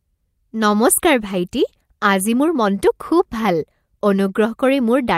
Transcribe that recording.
নমস্কাৰ ভাইটি। আজি মোৰ মনটো খুব ভাল। অনুগ্ৰহ কৰি মোৰ